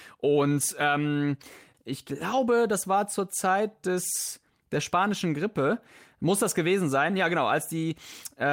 Und ähm, ich glaube, das war zur Zeit des der spanischen Grippe muss das gewesen sein. Ja, genau, als die, äh,